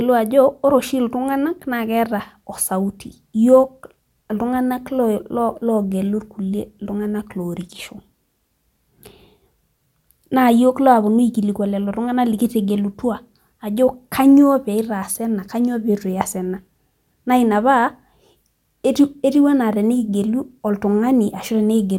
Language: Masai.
ajo ore oshi iltunganak naa keeta o sauti iyiook iltunganak loogelu iltunganak kulie loorikisho. naa iyiook laapuonu aikilikuan lelo tunganak likitegelutua, ajo kainyioo pee itaasa ena kainyioo pee eitu iyas ena. naa Ina paa etiu anaa tenikigelu, oltungani ashu tenikigelu